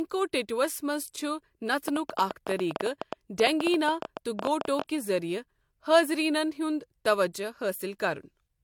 ٹینکوٹیٹووَس منٛز چُھ نَژنُک اَکھ طٔریقہٕ 'ڈھینگِینا' تہٕ 'گوٹو' کہِ ذٔریعہِ حاضٕریٖنَن ہُنٛد تَوَجَہ حٲصِل کرُن ۔